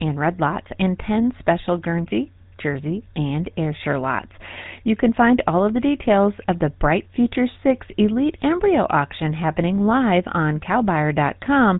and Red Lots, and 10 special Guernsey, Jersey, and Ayrshire lots. You can find all of the details of the Bright Future 6 Elite Embryo Auction happening live on cowbuyer.com